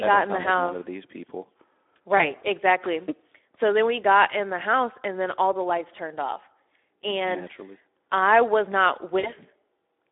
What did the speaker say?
that got in the like house, none of these people. Right, exactly. so then we got in the house, and then all the lights turned off, and naturally, I was not with